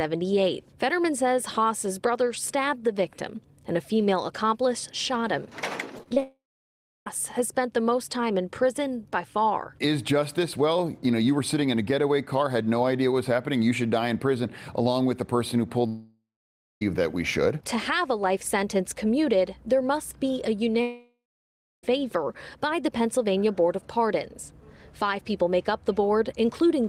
1978. Fetterman says Haas's brother stabbed the victim and a female accomplice shot him. Yet Haas has spent the most time in prison by far. Is justice? Well, you know, you were sitting in a getaway car, had no idea what was happening. You should die in prison along with the person who pulled believe that we should. To have a life sentence commuted, there must be a unanimous favor by the Pennsylvania Board of Pardons. Five people make up the board, including